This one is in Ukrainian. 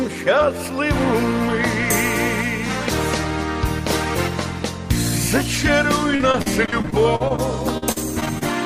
щасливу мить. Зачаруй нас, любов,